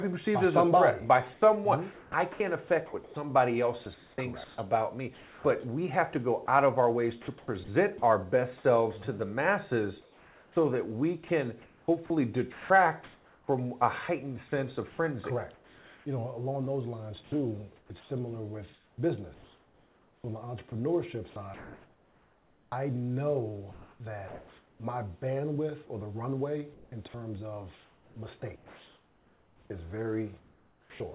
be perceived by as somebody. a threat by someone. Mm-hmm. I can't affect what somebody else thinks Correct. about me. Correct. But we have to go out of our ways to present our best selves mm-hmm. to the masses so that we can hopefully detract from a heightened sense of frenzy. Correct. You know, along those lines, too, it's similar with business. So, on the entrepreneurship side, I know that my bandwidth or the runway in terms of mistakes is very short.